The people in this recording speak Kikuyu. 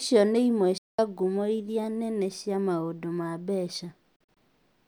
Icio nĩ imwe ngumo iria nene cia maũndũ ma mbeca.